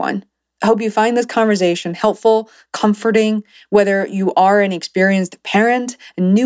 I hope you find this conversation helpful, comforting, whether you are an experienced parent, a new